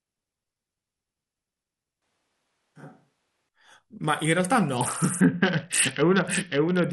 Ma in realtà no, è uno, è uno di